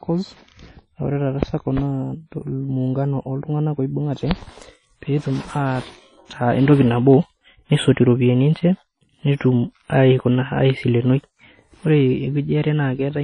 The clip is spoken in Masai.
saccos aore taata sacco naa muungano oltung'anak oibung'ate peetum ataa entoki nabo nesot iropiyiani enche netum aikuna aisilenoi ore ewueji iare naa keetae